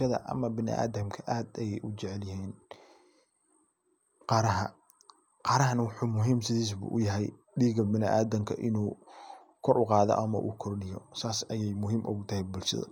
ama biniadamka aad ayu u jecelyahay qaraha. qarahana waxuu muhiim sidiisu ba u yahay diiga biniadamka inu kor u qaado ama u kordhiyo sas ayay muhiim ugu tahay bulshada